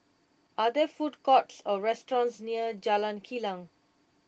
are there food courts or restaurants near Jalan Kilang